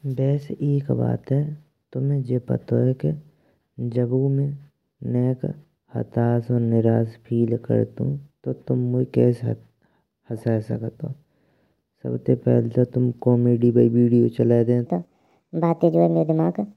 बैस्स एक बात है तुम्हे जी पातो के जवाब में निक हताश निराश फील करतौन, तो तुम मोयै कैस हसाइए सकत हो सबते पहले तो तुम कॉमेडी बाई वीडियो चलाएये देंतो। बाते जो है मेयो दिमाग